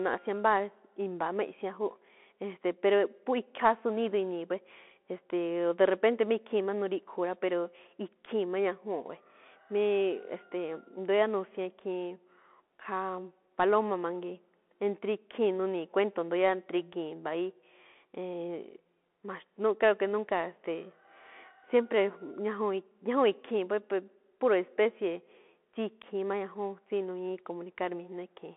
naꞌsian mbáa, i̱mba̱a̱ máꞌ iꞌsian júꞌ, e̱ste̱e̱ pero phú ikhaa sunido ini̱i̱ pes, e̱ste̱e̱ de repente máꞌ ikhii̱n máꞌ nu̱riꞌkhuu̱ rá, pero ikhii̱n máꞌ ñajúu̱n. Mí e̱ste̱e̱ ndóo yáá nisian ikhiin, khaa mm paloma mangiin, entre ikhii̱n nuni̱i̱ kuénto̱ ndóo yáá nitrigii̱n mbayíí. E̱e̱e̱, ma̱xnúu̱ creo, creo que nunca, ste̱e̱ siempre ñajúu̱n, ñajúu̱n ikhii̱n pe, pero puro especie tsí ikhiin máꞌ ñajúún tsí nuñíi komunikáár- mijná ikhiin.